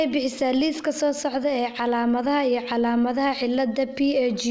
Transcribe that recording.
bixisaa liiska soo socda ee calaamadaha iyo calaamadaha cillada PAGOD.